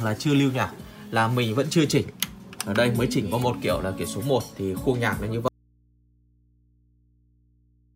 là chưa lưu nhạc là mình vẫn chưa chỉnh. Ở đây mới chỉnh có một kiểu là kiểu số 1 thì khuôn nhạc nó như vậy.